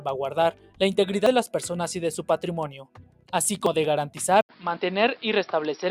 salvaguardar la integridad de las personas y de su patrimonio, así como de garantizar, mantener y restablecer